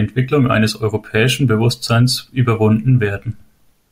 Entwicklung eines europäischen Bewusstseins überwunden werden.